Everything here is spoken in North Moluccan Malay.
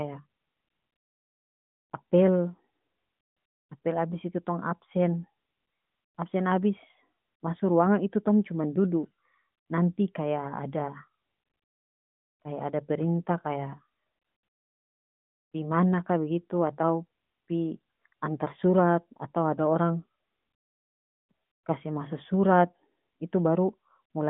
kaya apel apel abis itu tong absen absen abis maso ruangan itu tong cuma dudu nanti kaya ada-kaya ada perintah kaya pi mana ka bagitu atau pi antar surat atau ada orang kase maso surat itu baru mulai